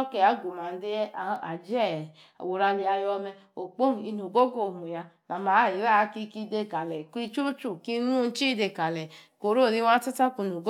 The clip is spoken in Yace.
ke agumande ajoru aliayome ya. Okpo ong be nogogo omuya, onu ba ma hi ra̱ aki ki dekaleyi ki chu chu ki dekaleyi ki ngwong chi kaleyi korori wa ku nogogo